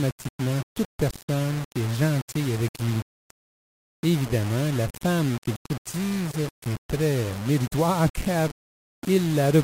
systématiquement toute personne qui est gentille avec lui. Évidemment, la femme qu'il courtise est très méritoire car il la